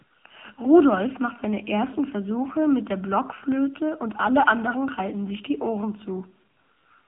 Rudolf macht seine ersten Versuche mit der Blockflöte und alle anderen halten sich die Ohren zu.